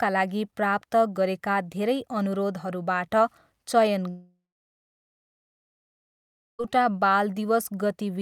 लागि प्राप्त गरेका धेरै अनुरोधहरूबाट चयन एउटा बाल दिवस